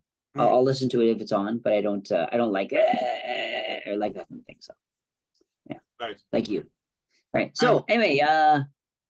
I'll, hmm. I'll, listen to it if it's on, but I don't. Uh, I don't like it. or like that kind of thing. So, yeah, right. Like you. right. So um, anyway, uh,